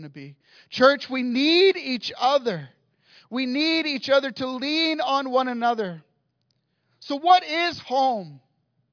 to be. Church, we need each other. We need each other to lean on one another. So, what is home?